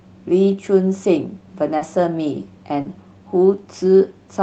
Lee Choon Seng Vanessa Mae and Hu Tsu